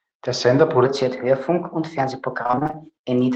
Der Sender produziert Hörfunk- und Fernsehprogramme in niederländischer